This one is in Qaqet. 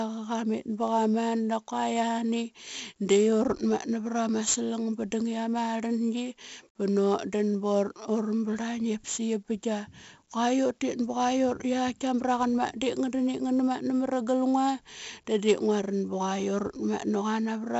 qamit bqnaman da qua yiani dio rtmatna vrama slng bdng yiama rlingi. Bnodn bora brlain ip sai binga quatit bqua yiatk qia mroqu maung ngdu ivura gal ngua de dii nguaru. Quei urtmatna quona